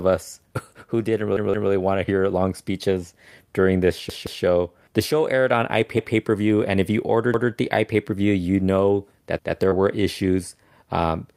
us who didn't really want to hear long speeches during this show. The show aired on iPay per view, and if you ordered the iPay per view, you know that there were issues. Um,